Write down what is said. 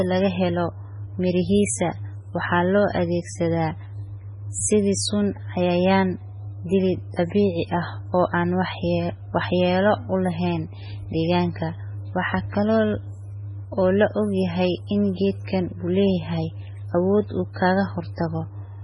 lagahelo mirihisa waxa loo adegsada sidhi sun cayayan dili dabici ah oo an waxyelo ulehen, deganka waxa kale oo laa ogyahay gedkan uleyahay awood ukaga hortago